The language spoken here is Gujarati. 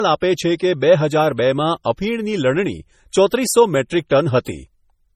આપે છે કે બે હજાર બેમાં અફીણની લણણી ચોત્રીસો મેટ્રિક ટન હતી.